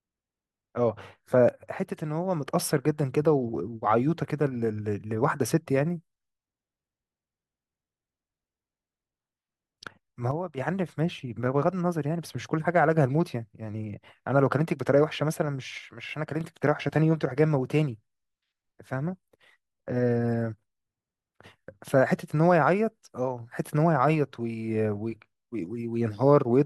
اه فحته ان هو متاثر جدا كده و- وعيوطه كده ل- ل- لواحده ست يعني ما هو بيعنف ماشي ما بغض النظر يعني بس مش كل حاجه علاجها الموت يعني يعني انا لو كلمتك بطريقه وحشه مثلا مش مش انا كلمتك بطريقه وحشه تاني يوم تروح جاي موتاني فاهمه آه فحته ان هو يعيط اه حته ان هو يعيط وي وي وي وي- وينهار